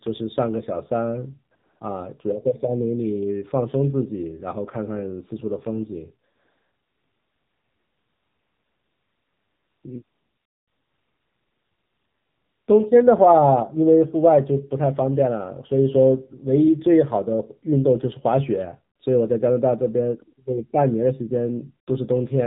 就是上个小山啊，主要在山林里放松自己，然后看看四处的风景。嗯冬天的话，因为户外就不太方便了，所以说唯一最好的运动就是滑雪。所以我在加拿大这边有半年的时间都是冬天，